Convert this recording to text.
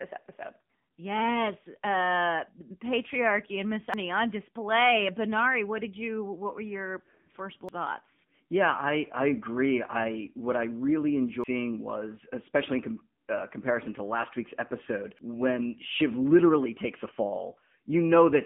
this episode. Yes, uh, patriarchy and misogyny on display. Benari, what did you? What were your first blush thoughts? Yeah, I I agree. I what I really enjoyed seeing was, especially in com- uh, comparison to last week's episode, when Shiv literally takes a fall. You know that